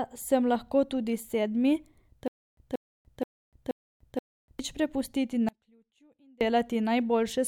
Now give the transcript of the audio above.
sem lahko tudi sedmi, nič prepustiti delati najboljše